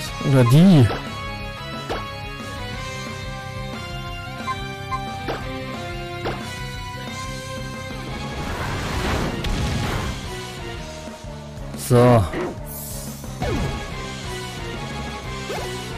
Oder die.